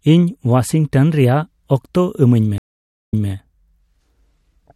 ᱤᱧ ᱳᱣᱟᱥᱤᱝᱴᱚᱱ ᱨᱮᱭᱟᱜ ᱚᱠᱛᱚ ᱤᱢᱟᱹᱧ ᱢᱮ